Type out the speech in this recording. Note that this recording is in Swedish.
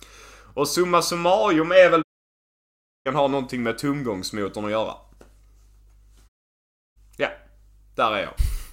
Och summa summarum är väl har någonting med tomgångsmotorn att göra. Ja, där är jag.